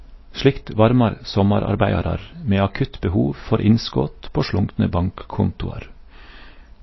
Slikt varmar sommararbeidarar med akutt behov for innskot på slunkne bankkontoar.